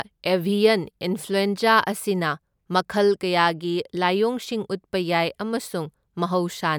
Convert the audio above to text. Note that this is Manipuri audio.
ꯑꯦꯚꯤꯌꯟ ꯏꯟꯐ꯭ꯂꯨꯑꯦꯟꯖꯥ ꯑꯁꯤꯅ ꯃꯈꯜ ꯀꯌꯥꯒꯤ ꯂꯥꯏꯑꯣꯡꯁꯤꯡ ꯎꯠꯄ ꯌꯥꯏ ꯑꯃꯁꯨꯡ ꯃꯍꯧꯁꯥꯅ